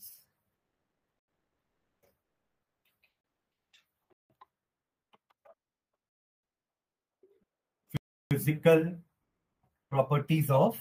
physical properties of amines physical properties of